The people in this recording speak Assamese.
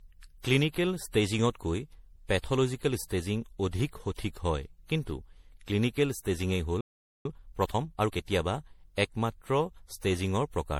ক্লিনিকেল ষ্টেজিংতকৈ পেথ’লজিকেল ষ্টেজিং অধিক সঠিক হয়, কিন্তু ক্লিনিকেল ষ্টেজিঙেই হ'ল প্ৰথম আৰু কেতিয়াবা একমাত্ৰ ষ্টেজিঙৰ প্ৰকাৰ।